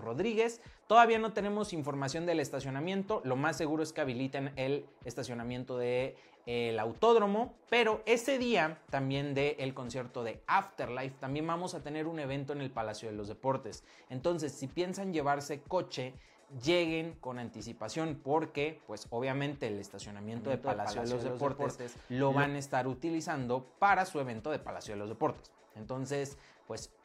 Rodríguez. Todavía no tenemos información del estacionamiento. Lo más seguro es que habiliten el estacionamiento del de, el autódromo. Pero ese día también del concierto de Afterlife, también vamos a tener un evento en el Palacio de los Deportes. Entonces, si piensan llevarse coche, lleguen con anticipación porque pues obviamente el estacionamiento de Palacio de los Deportes lo van a estar utilizando para su evento de Palacio de los Deportes. Entonces, pues